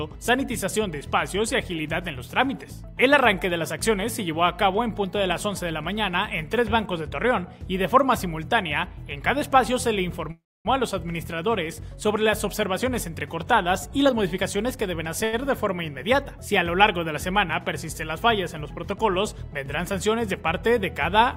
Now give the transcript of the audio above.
sanitización de espacios y agilidad en los trámites. El arranque de las acciones se llevó a a cabo en punto de las 11 de la mañana en tres bancos de Torreón y de forma simultánea, en cada espacio se le informó a los administradores sobre las observaciones entrecortadas y las modificaciones que deben hacer de forma inmediata. Si a lo largo de la semana persisten las fallas en los protocolos, vendrán sanciones de parte de cada